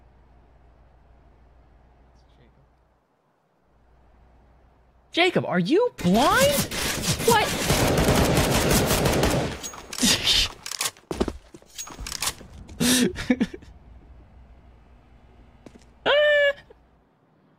Jacob, are you blind? What?